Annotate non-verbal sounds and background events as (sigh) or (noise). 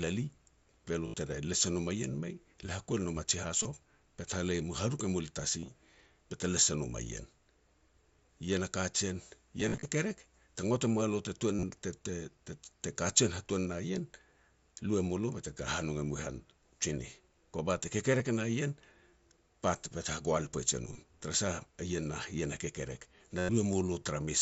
ilali be lo te les nom a ien, mei. Le ha kuel nom a ji hasop bete halei mul, haruk e mul tasi be lo te les nom a ien. Ien a kajen, ien a kekerek te ngot e moa lo te tuan te-te-te (hesitation) te kajen hatuan na ien, lu e mu lo bete hanong e moa i han u tsinih, kova te kekerek e na ien, pat bet a hagoal poij e nom, tara sah, a ien ne nah a ien a kekerek, na lu e mulo tara mes